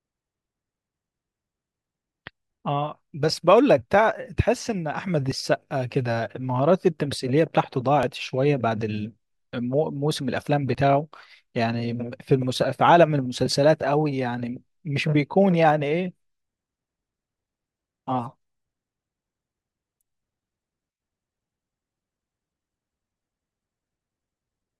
اه بس بقول لك تع... تحس ان احمد السقا كده المهارات التمثيليه بتاعته ضاعت شويه بعد الم... موسم الافلام بتاعه يعني في المس... في عالم المسلسلات قوي يعني مش بيكون يعني ايه اه